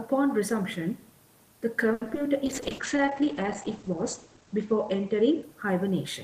Upon resumption, the computer is exactly as it was before entering hibernation.